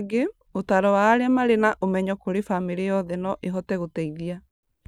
mangĩ, ũtaaro wa arĩa marĩ na ũmenyo kũrĩ bamĩrĩ yothe no ĩhote gũteithia